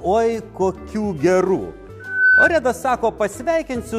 oi kokių gerų. O Redas sako, pasveikinsiu